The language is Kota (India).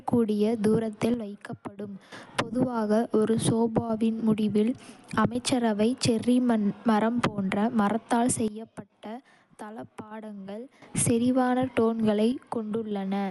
எட்டக்கூடிய தூரத்தில் வைக்கப்படும், பொதுவாக ஒரு சோபாவின் முடிவில். அமைச்சரவை செர்ரி மரம் போன்ற மரத்தால் செய்யப்பட்ட தளபாடங்கள், செறிவான டோன்களைக் கொண்டுள்ளன